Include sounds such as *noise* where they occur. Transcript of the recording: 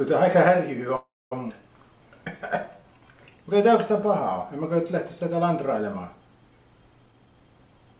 Kyllä tämä aika härkihy on muuten. *coughs* Mutta ei tämä oikeastaan pahaa ole. En mä kyllä lähtisi tätä lantrailemaan.